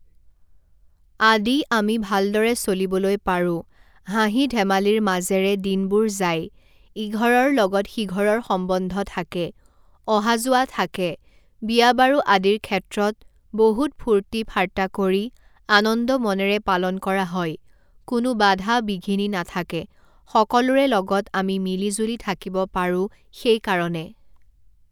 আদি আমি ভালদৰে চলিবলৈ পাৰোঁ হাঁহি-ধেমালিৰ মাজেৰে দিনবোৰ যায় ইঘৰৰ লগত সিঘৰৰ সম্বন্ধ থাকে অহা যোৱা থাকে বিয়া বাৰু আদিৰ ক্ষেত্ৰত বহুত ফূৰ্তি-ফাৰ্তা কৰি আনন্দ মনেৰে পালন কৰা হয় কোনো বাধা বিঘিনি নাথাকে সকলোৰে লগত আমি মিলি জুলি থাকিব পাৰোঁ সেইকাৰণে